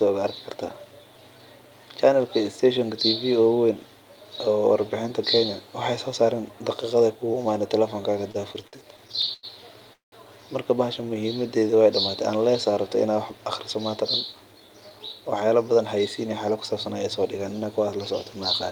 lakin hada bahshan isticmalkeeda wuu damaade.